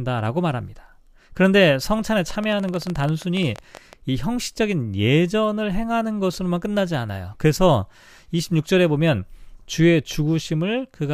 한다라고 말합니다. 그런데 성찬에 참여하는 것은 단순히 이 형식적인 예전을 행하는 것으로만 끝나지 않아요. 그래서 26절에 보면 주의 죽으심을 그가